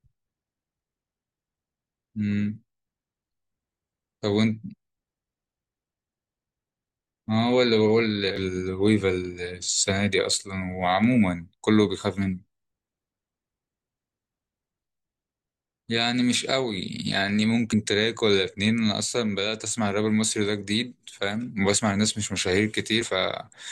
مم. طب وأنت ما هو اللي بقول الويفا السنة دي أصلا وعموما كله بيخاف منه يعني مش قوي يعني ممكن تراك ولا اتنين أنا أصلا بدأت أسمع الراب المصري ده جديد فاهم وبسمع ناس مش مشاهير كتير فممكن